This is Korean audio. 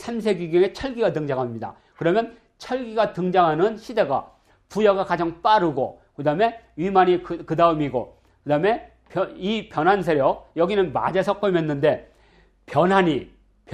3세기경에 철기가 등장합니다. 그러면 철기가 등장하는 시대가 부여가 가장 빠르고 그 다음에 위만이 그, 그 다음이고 그 다음에 이 변환 세력 여기는 마제 섞음이는데 변환이